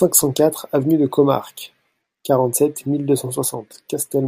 cinq cent quatre avenue de Comarque, quarante-sept mille deux cent soixante